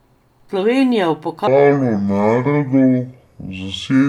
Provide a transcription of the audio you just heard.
Slovenija v Pokalu narodov zaseda